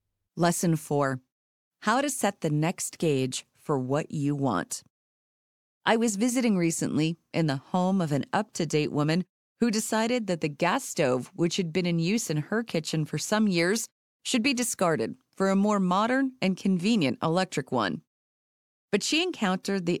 Lesson 4 How to Set the Next Gauge for What You Want. I was visiting recently in the home of an up to date woman who decided that the gas stove, which had been in use in her kitchen for some years, should be discarded for a more modern and convenient electric one. But she encountered the